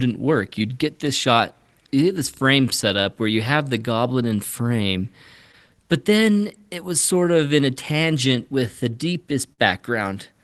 work. You'd get this shot you get this frame set up where you have the goblin in frame, but then it was sort of in a tangent with the deepest background